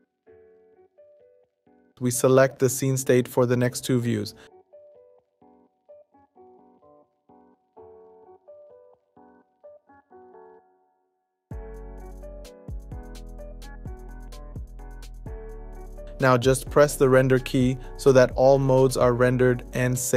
We select the scene state for the next two views. Now just press the render key so that all modes are rendered and